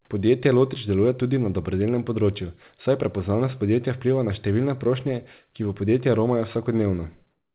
Podjetje Lotrič deluje tudi na dobrodelnem področju, saj prepoznavnost podjetja vpliva na številne prošnje, ki v podjetje romajo vsakodnevno.